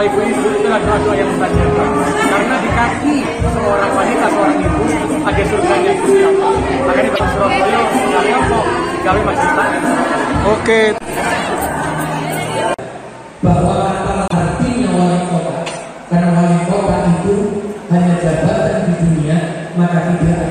ibu-ibu itu adalah doa yang mustajabah. Karena di kaki seorang wanita, seorang ibu, ada surganya Gusti Maka Makanya bangun Surabaya, kami Oke. Bahwa artinya wali kota? Karena wali kota itu hanya jabatan di dunia, maka tidak